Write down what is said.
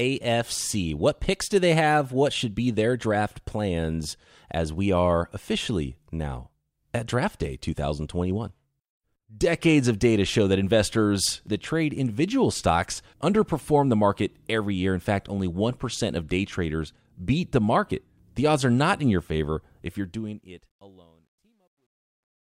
the AFC. What picks do they have? What should be their draft plans as we are officially now at draft day 2021? Decades of data show that investors that trade individual stocks underperform the market every year. In fact, only 1% of day traders beat the market. The odds are not in your favor if you're doing it alone. Team up with